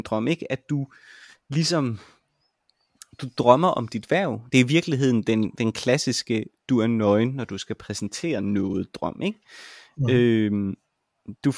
drøm, ikke? At du ligesom, du drømmer om dit værv. Det er i virkeligheden den, den klassiske, du er nøgen, når du skal præsentere noget drøm, ikke? Ja. Øh, du